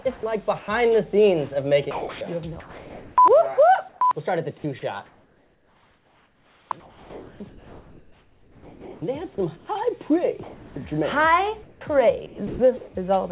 it's like behind the scenes of making the show. You have no idea. Woo! right. We'll start at the two shot. That was good. Thank you. Thank you. And they had some high praise for Jermaine. High praise. It was all